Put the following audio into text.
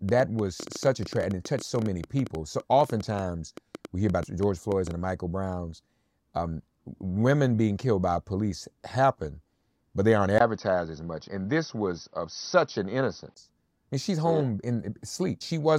that was such a tragedy and it touched so many people. So oftentimes we hear about George Floyd's and the Michael Browns. Um, women being killed by police happen, but they aren't advertised as much. And this was of such an innocence. I mean, she's home yeah. in sleep. She wasn't,